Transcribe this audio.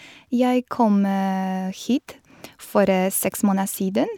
Jeg kom hit for seks måneder siden.